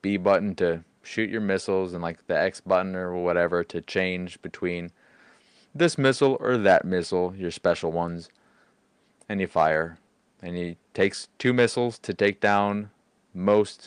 B button to shoot your missiles and like the X button or whatever to change between this missile or that missile, your special ones, and you fire. And it takes two missiles to take down most